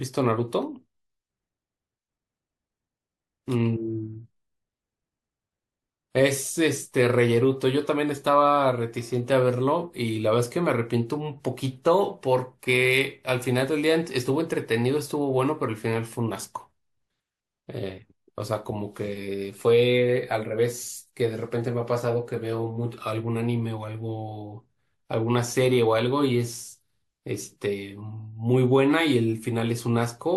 visto Naruto? Mm. Es este reyeruto. Yo también estaba reticente a verlo y la verdad es que me arrepiento un poquito porque al final del día estuvo entretenido, estuvo bueno, pero al final fue un asco. Eh, o sea, como que fue al revés que de repente me ha pasado que veo mu- algún anime o algo, alguna serie o algo y es este muy buena y el final es un asco,